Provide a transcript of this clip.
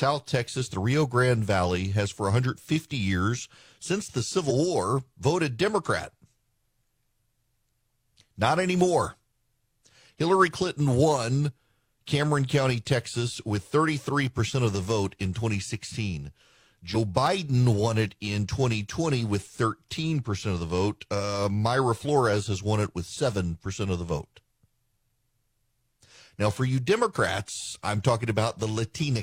South Texas, the Rio Grande Valley, has for 150 years since the Civil War voted Democrat. Not anymore. Hillary Clinton won Cameron County, Texas, with 33% of the vote in 2016. Joe Biden won it in 2020 with 13% of the vote. Uh, Mayra Flores has won it with 7% of the vote. Now, for you Democrats, I'm talking about the